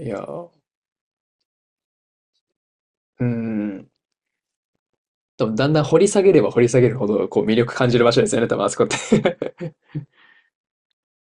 いやー、うん。でもだんだん掘り下げれば掘り下げるほど、こう、魅力感じる場所ですよね、多分あそこって。